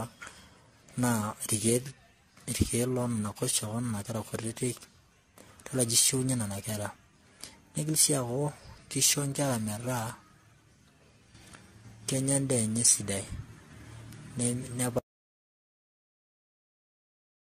naa ilkeek onana oshua o nena kera kutitik idol ajo eishuunye nena kera, neigil sii aaku eisho nena kera aaku kenya eendaa enye sidai nepal